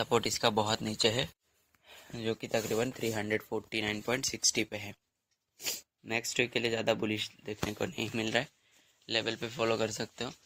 support इसका बहुत नीचे है जो कि तकरीबन 349.60 पे है नेक्स्ट वीक के लिए ज़्यादा बुलिश देखने को नहीं मिल रहा है लेवल पे फॉलो कर सकते हो